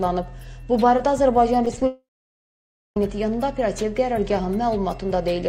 Bu barədə Azərbaycan Respublikası Kabineti yanında operativ qərargahın məlumatında deyilir.